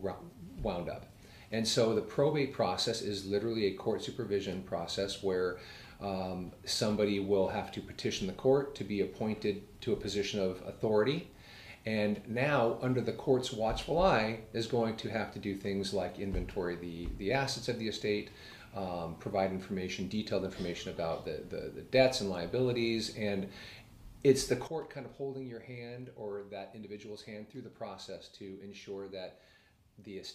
wound up. And so the probate process is literally a court supervision process where um, somebody will have to petition the court to be appointed to a position of authority. And now, under the court's watchful eye, is going to have to do things like inventory the, the assets of the estate, um, provide information, detailed information about the, the, the debts and liabilities, and it's the court kind of holding your hand or that individual's hand through the process to ensure that the